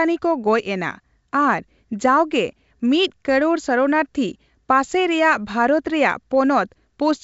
ᱠᱚ ᱜᱚᱪ ᱮᱱᱟ ᱟᱨ ᱡᱟᱣᱜᱮ ᱢᱤᱫ ᱠᱟᱨᱚᱲ ᱥᱚᱨᱚᱱᱟᱨᱛᱷᱤ ᱯᱟᱥᱮ ᱨᱮᱭᱟᱜ ᱵᱷᱟᱨᱚᱛ ᱨᱮᱭᱟᱜ ᱯᱚᱱᱚᱛ